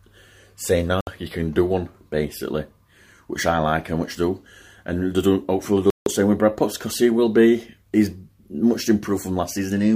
saying nah, you can do one basically which I like and which do. And they do, hopefully they same with Brad Potts because he will be, he's much improved from last season. He